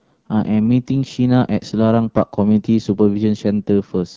I am meeting Sheena at Selarang Park Community Supervision Centre first